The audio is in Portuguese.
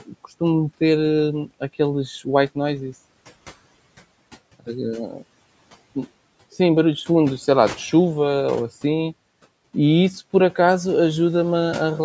costumo ter hum, aqueles white noises. Sim, barulhos fundos, sei lá, de chuva ou assim. E isso, por acaso, ajuda-me a